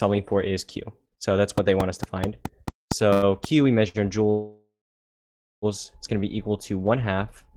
solving for is Q. So that's what they want us to find. So Q we measure in joules. It's going to be equal to 1 half